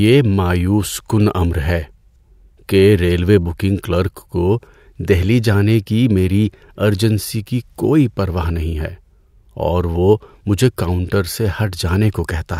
یہ مایوس کن امر ہے کہ ریلوے بکنگ کلرک کو دہلی جانے کی میری ارجنسی کی کوئی پرواہ نہیں ہے اور وہ مجھے کاؤنٹر سے ہٹ جانے کو کہتا